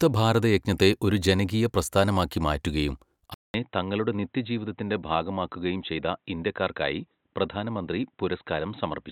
ഭാരതയജ്ഞത്തെ ഒരു ജനകീയ പ്രസ്ഥാനമാക്കിമാറ്റുകയും അതിനെ തങ്ങളുടെ നിത്യജീവിതത്തിന്റെ ഭാഗമാക്കുകയും ചെയ്ത ഇന്ത്യാക്കാർക്കായി പ്രധാനമന്ത്രി പുരസ്ക്കാരം സമർപ്പിച്ചു.